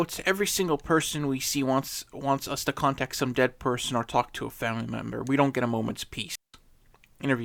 out, every single person we see wants wants us to contact some dead person or talk to a family member. We don't get a moment's peace.